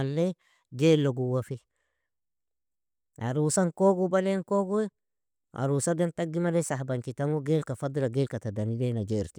malli gail log uwa fi, arusan kogu balin kogu arusadan tagimaly sahabanchi tangui gailka fadila gailka tadan idaina jeertila